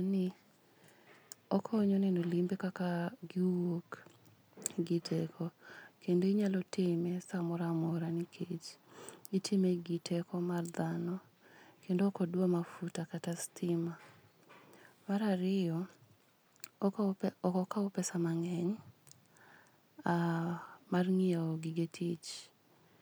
ni okonyo neno limbe kaka giwuok giteko. Kendo inyalo time samoro amora nikech itimengi teko mar dhano kendo ok odwa mafuta kata stima. Mar ariyo, okawo pe ok okaw pesa mang'eny aa mar nyiewo gige tich